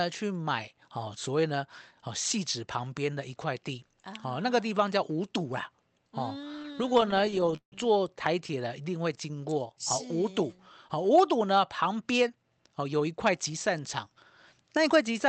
去买哦，所谓呢，哦，戏址旁边的一块地，哦，那个地方叫五堵啊。哦，如果呢有坐台铁的，一定会经过哦五堵。好，五堵呢旁边哦有一块集散场，那一块集散